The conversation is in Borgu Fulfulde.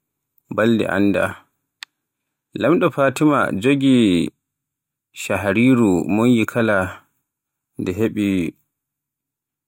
beele anndaa. Laamɗo Fatimata jogii sahriiru moƴƴi kala nde